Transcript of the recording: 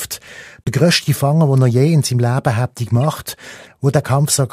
der größte Fanger, den er je in seinem Leben hätte gemacht, wo der Kampf sogar